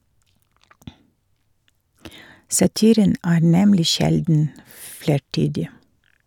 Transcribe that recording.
Satiren er nemlig sjelden flertydig.